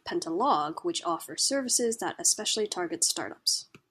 Pentalog which offers services that especially target start-ups.